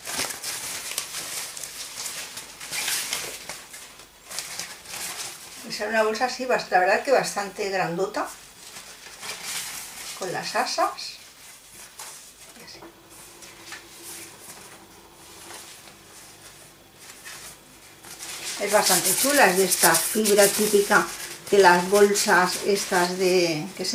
es una bolsa así, la verdad que bastante grandota. Con las asas. es bastante chula, es de esta fibra típica de las bolsas estas de que se